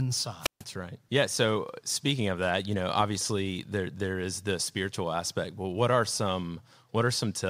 inside. That's right. Yeah. So speaking of that, you know, obviously there there is the spiritual aspect. Well, what are some what are some tips,